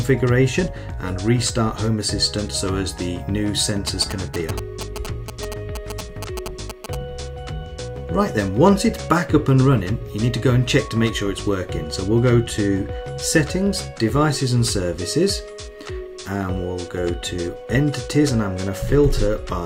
configuration and restart Home Assistant so as the new sensors can appear. Right then, once it's back up and running, you need to go and check to make sure it's working. So we'll go to Settings, Devices and Services, and we'll go to entities and I'm going to filter